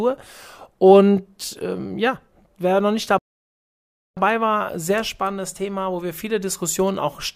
Und ähm, ja, wer noch nicht dabei war, sehr spannendes Thema, wo wir viele Diskussionen, auch